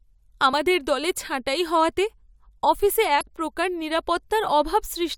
আমাদের দলে ছাঁটাই হওয়াতে অফিসে এক প্রকার নিরাপত্তার অভাব সৃষ্টি